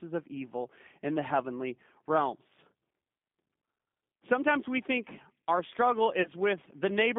of evil in the heavenly realms. Sometimes we think our struggle is with the neighbor